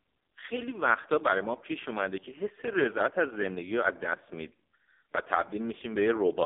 خیلی وقتا برای ما پیش اومده که حس رضایت از زندگی رو از دست میدیم و تبدیل میشیم به یه ربات